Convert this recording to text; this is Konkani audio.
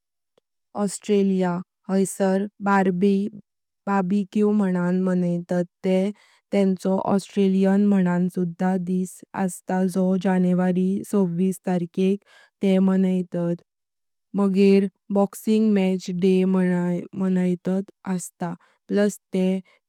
ऑस्ट्रेलिया। हैसर बार्बी बीबीक्यू मानन मानैतात ते, तेंचो ऑस्ट्रेलिया मानन सुधा दिस अस्त त जो जानेवारी तारीख तें मानैतात। मगर बॉक्सिंग मैच डे माननाई, अस्त, प्लस ते